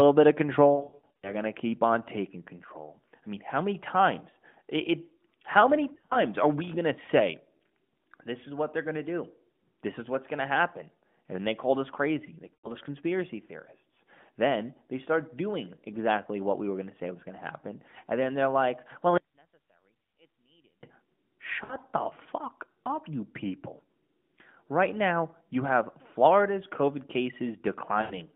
little bit of control, they're going to keep on taking control. I mean, how many times? it, it how many times are we going to say, this is what they're going to do? This is what's going to happen. And then they called us crazy. They called us conspiracy theorists. Then they start doing exactly what we were going to say was going to happen. And then they're like, well, Shut the fuck up, you people. Right now, you have Florida's COVID cases declining,